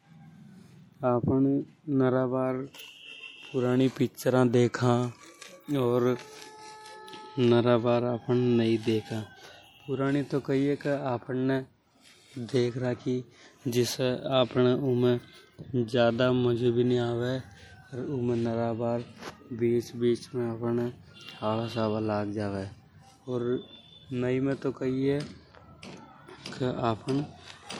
आपन नरा बार पुरानी पिछरा देखा। ओर नरा बार मैं देखा पुरानी तो कई है के आपन। ने देख राखी जिसे आपन ये उनमें मजो नि आवे। अर नरा बार बीच बीच में आलस्य आबा लाग जावे। ओर नई में तो कई हे के